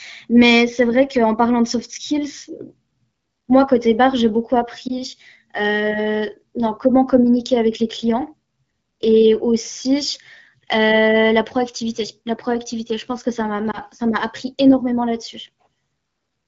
Mais c'est vrai qu'en parlant de soft skills, moi, côté bar, j'ai beaucoup appris euh, dans comment communiquer avec les clients et aussi euh, la proactivité. La proactivité, je pense que ça m'a, m'a- ça m'a appris énormément là-dessus.